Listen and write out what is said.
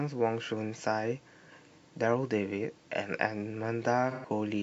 Wong Shyun Tsai Darryl David and Amanda Koe Lee